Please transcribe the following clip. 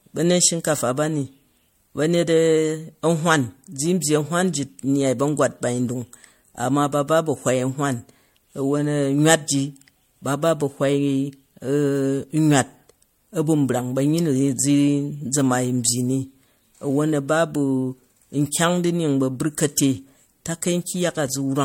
ba̱nyet shinkafa ba ni, banipet anhwa zu̱ yi byyi ahwan nji zu̱ yin dinji bagwat, amu a ba ba bu ahwa anhwa. Wwon nywat ji, ba ba bu ahwai nywat a bu nbrang ba̱ a̱ nyyi zu yi za byyini wwon a ba bu nkyang dwnging buburkate, takai nkyangya na, zu̱